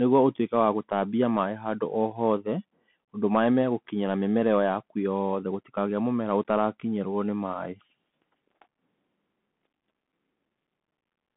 nĩguo ũtuĩke wa gũtambia maĩ handũ ohothe ũndũ maĩ magũkinyĩra mĩmera ĩyo yaku yothe, gũtikagĩe mũmera ũtarakinyĩrwo nĩ maĩ.